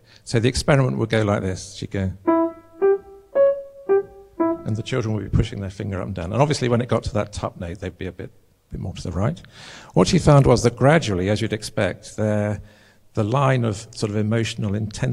So the experiment would go like this she'd go and the children would be pushing their finger up and down. And obviously, when it got to that top note, they'd be a bit, bit more to the right. What she found was that gradually, as you'd expect, their, the line of sort of emotional intensity